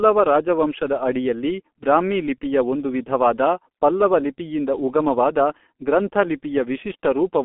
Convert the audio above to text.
ಪಲ್ಲವ ರಾಜವಂಶದ ಅಡಿಯಲ್ಲಿ, ಬ್ರಾಹ್ಮೀ ಲಿಪಿಯ ಒಂದು ವಿಧವಾದ ಪಲ್ಲವ ಲಿಪಿಯಿಂದ ಉಗಮವಾದ ಗ್ರಂಥ ಲಿಪಿಯ ವಿಶಿಷ್ಟ ರೂಪವನ್ನು